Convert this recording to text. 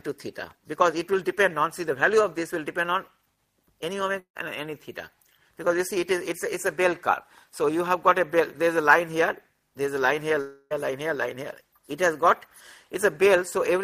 theta because it will depend on, see, the value of this will depend on any omega and any theta because you see it is it's a, it's a bell curve. So you have got a bell. There's a line here. There's a line here, here, line here, line here. It has got it's a bell. So